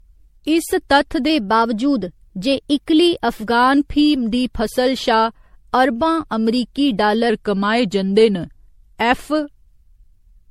इस तत्थ दे बावजूद जे इकल्ली अफगान फ्हीम दी फसल शा अरबां अमरीकी डालर कमाए जंदे न, ऐफ्फ.